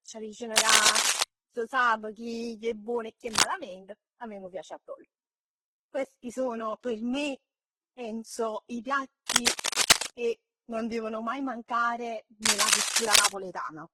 Diceno ca s' sap chi è buon e chi è malament, a me m' piace 'a frolla. Questi sono per me penso i piatti che non devono mai mancare nella cultura napoletana.